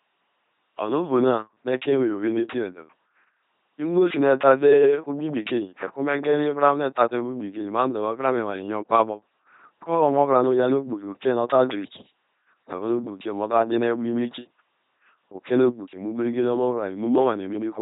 onu ohona nu ekeny ewei oveneteyo dọ imomosi nu etate ubi bekeiyn ekuru megen imivram nu etate ubi bekeiyn mando ovramiyo owenenyankubo ku omovram nu uyan okpoki ukien ota du eki dọ ovon okpkiyo obo modian ebuiny ke mu eki ukien okpotki mobregen nu omovram imomu owane menekuwo